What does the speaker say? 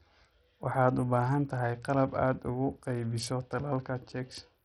Waxaad u baahan tahay qalab aad ugu qaybiso tallaalka chicks.